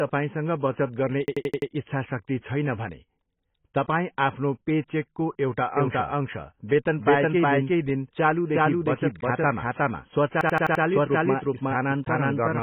तपाईँसँग बचत गर्ने इच्छाशक्ति छैन भने, तपाईँ आफ्नो पेचेकको एउटा अंश वेतन पाएकै दिन चालूदेखि बचत खातामा स्वचालित रूपमा स्थानान्तरण गर्न